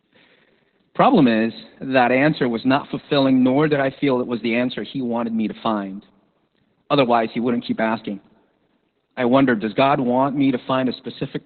Problem is, that answer was not fulfilling, nor did I feel it was the answer He wanted me to find. Otherwise, he wouldn't keep asking. I wonder, does God want me to find a specific